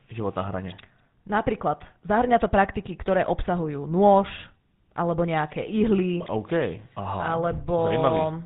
život na hrane. Napríklad, zahrňa to praktiky, ktoré obsahujú nôž, alebo nejaké ihly. OK, aha, alebo, zajímavý.